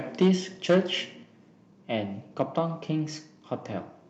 Baptist Church and Copthorne King's Hotel